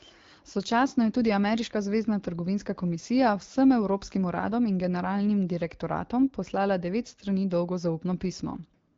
Sočasno je tudi ameriška zvezna trgovinska komisija vsem evropskim uradom in generalnim direktoratom poslala devet strani dolgo zaupno pismo.